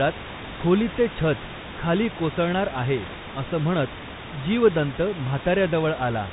वेळात खोलीचे छत खाली कोसळणार आहे असं म्हणत जीवदन्त म्हातार्याजवळ आला.